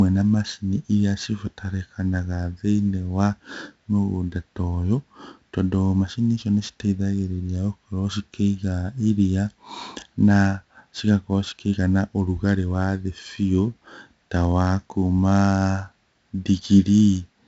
na macini iria cibatarĩkanaga thĩiniĩ wa mũgũnda ta ũyũ, tondũ macini icio nĩ citeithagĩrĩria gũkorwo cikĩiga ĩria, na cigakorwo cikĩiga na ũrugarĩ wa thĩ biũ ta wa kuma ndigiri